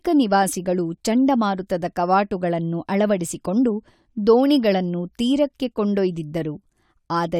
ನಿವಾಸಿಗಳು ಚಂಡಮಾರುತದ ಕವಾಟುಗಳನ್ನು ಅಳವಡಿಸಿಕೊಂಡು ದೋಣಿಗಳನ್ನು ತೀರಕ್ಕೆ ಕೊಂಡೊಯ್ದಿದ್ದರು, ಆದರೆ